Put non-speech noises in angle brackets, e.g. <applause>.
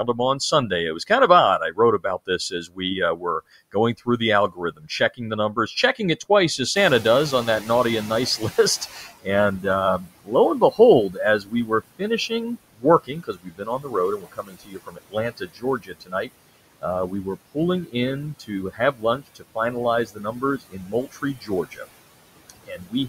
them on Sunday. It was kind of odd. I wrote about this as we uh, were going through the algorithm, checking the numbers, checking it twice as Santa does on that naughty and nice <laughs> list. And um, lo and behold, as we were finishing working, because we've been on the road and we're coming to you from Atlanta, Georgia tonight, uh, we were pulling in to have lunch to finalize the numbers in Moultrie, Georgia and we